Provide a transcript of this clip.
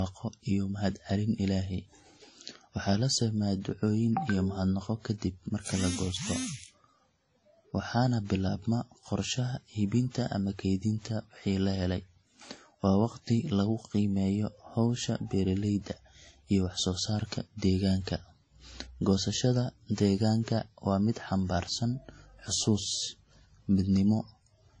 barwaaqo iyo mahadcelin Ilaahay. Waxaa la sameeyaa ducooyin iyo mahadnaqo kadib marka la goosto, waxaana bilaabma qorshaha iibinta ama kaydinta wixii la helay. Waa waqti lagu qiimeeyo hawsha beeraleyda iyo waxsoosaarka deegaanka. Goosashada deegaanka waa mid xambaarsan xusuus, midnimo